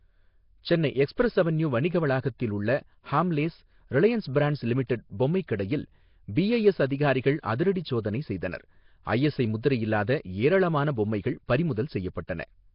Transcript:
சென்னையில் Express Avenue வணிக வளாகத்தில் உள்ள ஹாம்லேஸ், ரிலையன்ஸ் பிராண்ட்ஸ் லிமிடெட், பொம்மைக் கடையில் பிஐஎஸ் அதிகாரிகள் அதிரடிச் சோதனை செய்தனர். ஐஎஸ்ஐ முத்திரை இல்லாத ஏராளமான பொம்மைகள் பறிமுதல் செய்யப்பட்டன.